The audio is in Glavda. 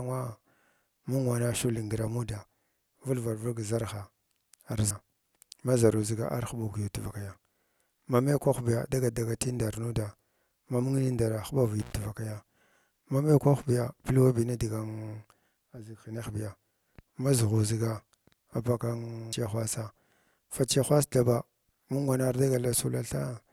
gyənwa mung wana shukngar anuda vulvar vulg kʒarha arʒigana maʒaruziga ar huɓa kiyuw tvakaya ma mai kwah dagat dagatindar nuda ma mung nindara huɓav yuuwa tvakiya ma mai kwahbiya pilway ni digan an aʒig hinehbiya ma ʒugha ʒiga apaga fachiya hwasa, fachiya hwus thaba mung wana ar dagal da sula thaa